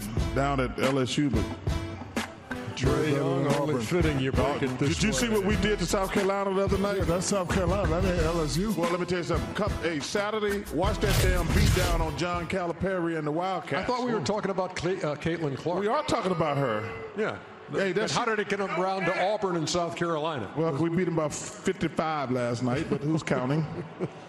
down at LSU, but Trae Young only fitting your pocket Did you see what we did to South Carolina the other night? Yeah, that's South Carolina. That ain't LSU. Well, let me tell you something. Cup, hey, Saturday, watch that damn beatdown on John Calipari and the Wildcats. I thought we were talking about uh, Caitlin Clark. We are talking about her. Yeah. Hey, that's how did it get around to Auburn and South Carolina? Well, we beat them by 55 last night, but who's counting?